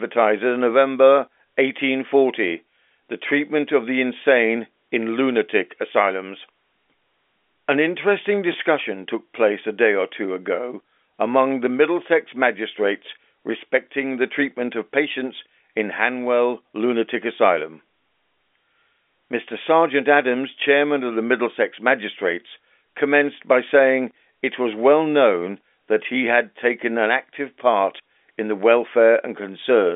Advertiser, November 1840 The Treatment of the Insane in Lunatic Asylums. An interesting discussion took place a day or two ago among the Middlesex magistrates respecting the treatment of patients in Hanwell Lunatic Asylum. Mr. Sergeant Adams, chairman of the Middlesex magistrates, commenced by saying it was well known that he had taken an active part in the welfare and concerns